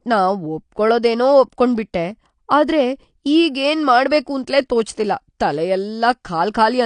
ಒಪ್ಕೊಳೋದೇನೋ ಒಪ್ಕೊಂಡ್ಬಿಟ್ಟೆ, ಆದ್ರೆ ಈಗ್‌ ಏನ್‌ ಮಾಡ್ಬೇಕೂಂತ್ಲೇ ತೋಚ್ತಿಲ್ಲ, ತಲೆಯೆಲ್ಲ ಖಾಲ್ಖಾಲಿ